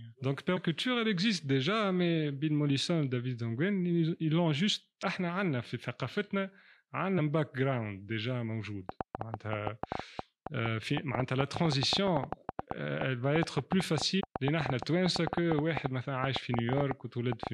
دونك بيرما كولتور اكزيست ديجا مي بين موليسون ودافيد دونغوين ils l'ont احنا عندنا في ثقافتنا عندنا ان باك جراوند ديجا موجود معناتها معناتها لا ترانزيسيون elle va être plus facile li nous prenons ça que un exemple, il vit à New York et il est né